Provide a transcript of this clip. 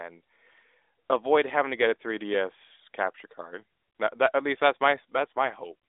and avoid having to get a 3DS capture card. That, that at least that's my that's my hope.